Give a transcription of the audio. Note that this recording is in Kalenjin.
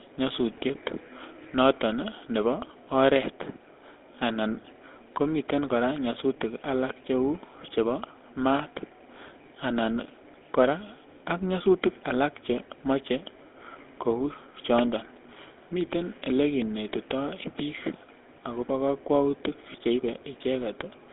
nyasutiet noton nebo oret anan nebo Anan komiten kora nyasutik alak cheu chebo maat anan kora nyasutik alak Che moche kou choniton miten Ole kinetitoi bik agobo kakwautik Che ibe icheget